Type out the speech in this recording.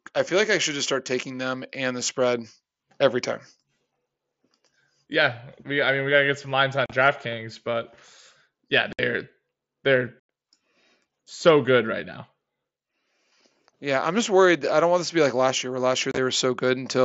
I feel like I should just start taking them and the spread every time. Yeah, we. I mean, we gotta get some lines on DraftKings, but yeah, they're they're so good right now. Yeah, I'm just worried. I don't want this to be like last year, where last year they were so good until